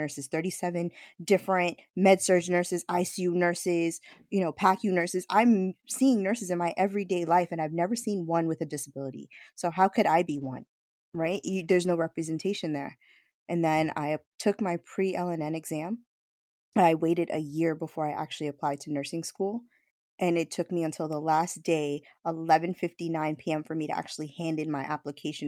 nurses, 37 different med surg nurses, ICU nurses, you know, PACU nurses. I'm seeing nurses in my everyday life and I've never seen one with a disability. So how could I be one? Right? You, there's no representation there. And then I took my pre LNN exam. I waited a year before I actually applied to nursing school. And it took me until the last day, 11:59 p.m., for me to actually hand in my application